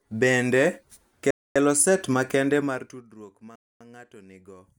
Bende, kelo set makende mar tudruok ma ng�ato nigo.